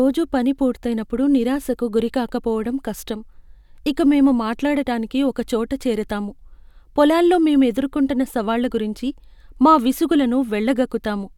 రోజు పని పూర్తయినప్పుడు నిరాశకు గురికాకపోవడం కష్టం, ఇక మేము మాట్లాడటానికి ఒకచోట చేరతాము, పొలాల్లో మేం ఎదుర్కొంటున్న సవాళ్ల గురించి మా విసుగులను వెళ్లగక్కుతాము.